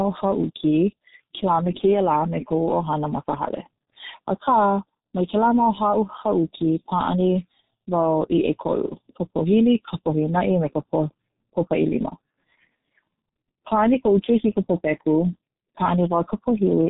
mau haʻuki kela me keia la me koʻu hale. aka, mai kela mau haʻuki paʻani wau i ʻekolu ka pohili, pohinaʻi me ka popaʻilima paʻani koʻu keiki i ka popeku, paʻani wau i ka pohili